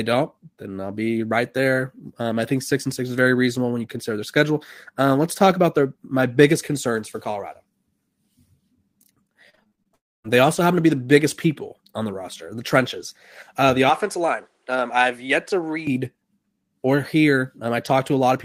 don't, then I'll be right there. Um, I think six and six is very reasonable when you consider their schedule. Uh, let's talk about their my biggest concerns for Colorado. they also happen to be the biggest people on the roster, the trenches. Uh, the offensive line, um, I've yet to read or hear. Um, I talked to a lot of